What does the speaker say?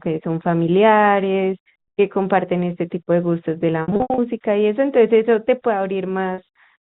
que son familiares, que comparten este tipo de gustos de la música y eso, entonces eso te puede abrir más